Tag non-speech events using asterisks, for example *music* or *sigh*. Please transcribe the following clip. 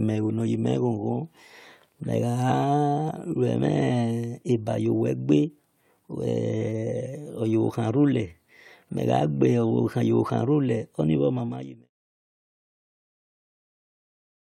nayami ghon-ghon *hesitation* megayiwemi ebayowega *hesitation* oyio hnrula megagive naukerule onioma mayimi ghon-ghon oro anoyowohn ruleni